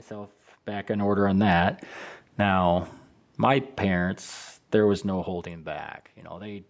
myself back in order on that. Now, my parents, there was no holding back. You know, they